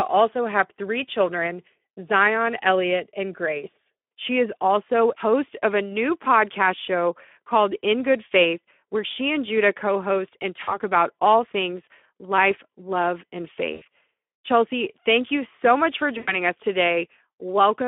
also have three children Zion, Elliot, and Grace. She is also host of a new podcast show called In Good Faith, where she and Judah co host and talk about all things life, love, and faith. Chelsea, thank you so much for joining us today. Welcome